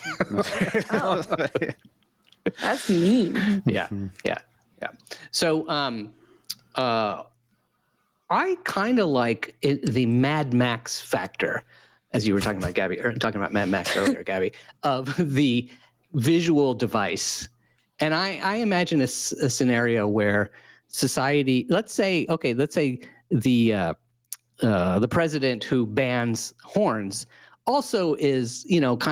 oh. That's mean. Yeah, mm-hmm. yeah. Yeah. So um, uh, I kind of like it, the Mad Max factor, as you were talking about, Gaby, or talking about Mad Max earlier, Gaby, of the visual device. And I, I imagine a, a, scenario where society, let's say, okay, let's say the uh, uh, the president who bans horns also is, you know, kind